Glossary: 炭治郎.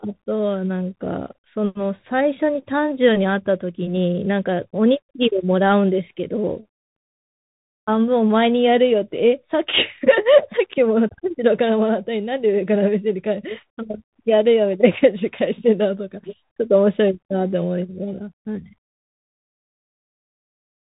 あとはなんか、その最初に炭治郎に会った時に、なんかおにぎりをもらうんですけど、半分お前にやるよって、え、さっき さっきも炭治郎からもらったのに、なんで上から見せるかあの やるよみたいな感じで返してたとか、ちょっと面白いなって思いながら。はい